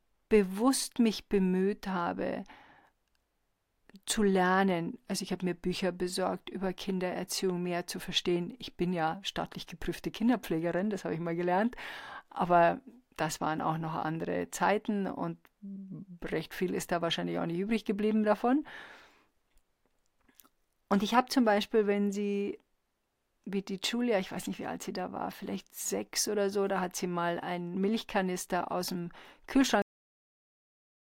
bewusst mich bemüht habe, zu lernen. Also ich habe mir Bücher besorgt, über Kindererziehung mehr zu verstehen. Ich bin ja staatlich geprüfte Kinderpflegerin, das habe ich mal gelernt. Aber das waren auch noch andere Zeiten und recht viel ist da wahrscheinlich auch nicht übrig geblieben davon. Und ich habe zum Beispiel, wenn Sie wie die Julia, ich weiß nicht, wie alt sie da war, vielleicht sechs oder so, da hat sie mal einen Milchkanister aus dem Kühlschrank Boden